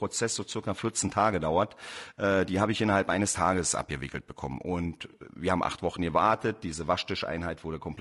Prozess so circa 14 Tage dauert. Äh, die habe ich innerhalb eines Tages abgewickelt bekommen und wir haben acht Wochen gewartet. Diese Waschtischeinheit wurde komplett